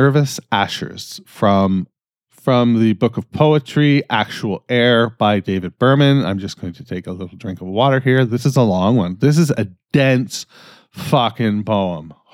Nervous Ashers from from the book of poetry, Actual Air by David Berman. I'm just going to take a little drink of water here. This is a long one. This is a dense fucking poem.